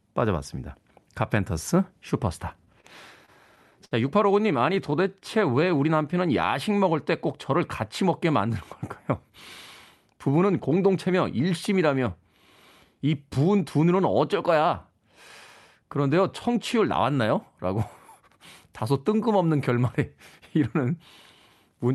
빠져봤습니다. 카펜터스 슈퍼스타. 자, 6859님, 아니 도대체 왜 우리 남편은 야식 먹을 때 꼭 저를 같이 먹게 만드는 걸까요? 부부는 공동체며 일심이라며 이 부은 두 눈은 어쩔 거야? 그런데요, 청취율 나왔나요? 라고 다소 뜬금없는 결말에 이러는